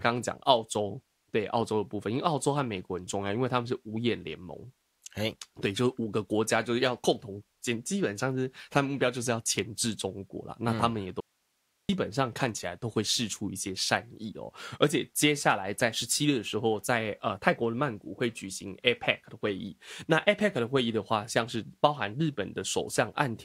刚刚讲澳洲，对澳洲的部分，因为澳洲和美国很重要，因为他们是五眼联盟。哎，对，就是五个国家就是要共同。基基本上是，他的目标就是要钳制中国了。那他们也都本上看起来都会试出一些善意哦。而且接下来在十七日的时候，在呃泰国的曼谷会举行 APEC 的会议。那 APEC 的会议的话，像是包含日本的首相岸